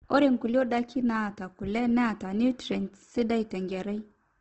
ore kule ondaiki naata kule neeta nutrients sidan tenkerai